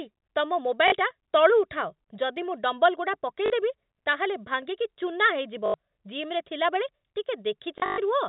ତମ ମୋବାଇଲଟା ତଳୁ ଉଠାଅ, ଯଦି ମୁଁ ଡମ୍ବଲ୍‌ଗୁଡ଼ା ପକେଇଦେବି ତା'ହେଲେ ଭାଙ୍ଗିକି ଚୂନା ହେଇଯିବ, ଜିମ୍ରେ ଥିଲାବେଳେ ଟିକେ ଦେଖି ଚାହିଁ ରୁହ ।